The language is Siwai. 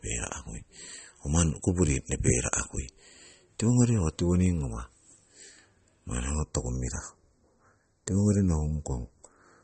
noperakui nawa' manni nopera'kui kupuri nopera'kui. Tiwongori ho tiwoning ngawa manni ho toku mirahu. Tiwongori nohungkong,